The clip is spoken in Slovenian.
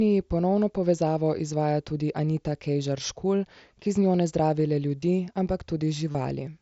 ponovno povezavo izvaja tudi Anita Kejžar Škulj, ki z njo ne zdravi le ljudi, ampak tudi živali.